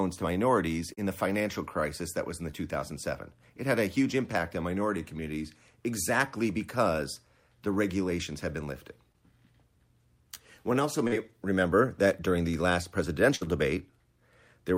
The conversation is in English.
to minorities in the financial crisis that was in the 2007. It had a huge impact on minority communities exactly because the regulations had been lifted. One also may remember that during the last presidential debate, there